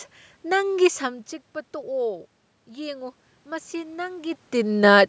ꯅꯪꯒꯤ ꯁꯝ ꯆꯤꯛꯄ ꯇꯣꯛꯑꯣ꯫ ꯌꯦꯡꯎ, ꯃꯁꯤ ꯅꯪꯒꯤ ꯇꯤꯟꯅ